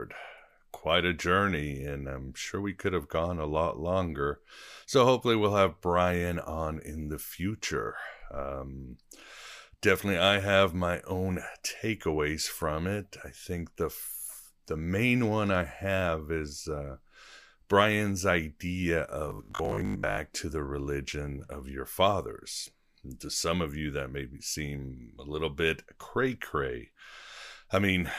Quite a journey, and I'm sure we could have gone a lot longer. So hopefully, we'll have Brian on in the future. Um, definitely, I have my own takeaways from it. I think the f- the main one I have is uh, Brian's idea of going back to the religion of your fathers to some of you, that may seem a little bit cray cray. I mean,